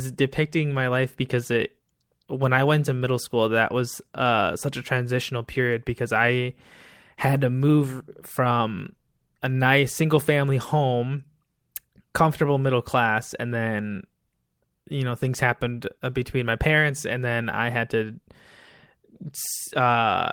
depicting my life because it when I went to middle school that was uh, such a transitional period because I had to move from a nice single family home, comfortable middle class, and then you know things happened uh, between my parents, and then I had to uh,